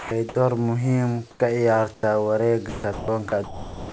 waxay door muhiim ah ka ciyaartaa wareegga kaarboonka